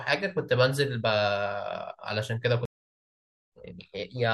حاجه كنت بنزل ب... علشان كده كنت يعني يا